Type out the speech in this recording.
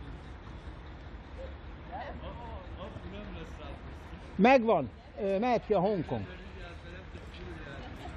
Megvan, mehet ki a Hongkong.